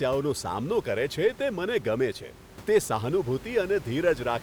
સામનો કરે છે તે મને ગમે છે. તે સહાનુભૂતિ અને ધીરજ રાખે